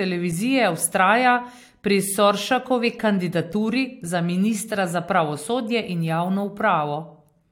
televizije vztraja pri Soršakovi kandidaturi za ministra za pravosodje in javno upravo.